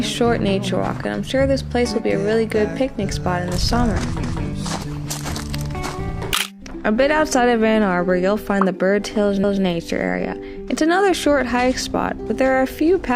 short nature walk, and I'm sure this place will be a really good picnic spot in the summer. A bit outside of Ann Arbor, you'll find the Birds Hills Nature Area. It's another short hike spot, but there are a few path